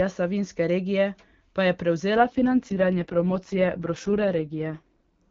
Savinjske regije pa je prevzela financiranje promocije brošure regije.